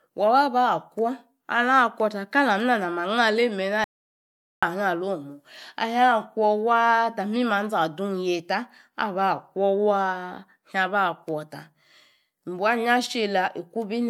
wa baba kwor. Ala kwor ta ka li mi na na ma anga alei me na kaaa ga aloh moo. Ahin a kowr wan ta ma wu manzi adung neita aba kwor waa ahin aba kwor ta mmbu a yi atcheita iku bi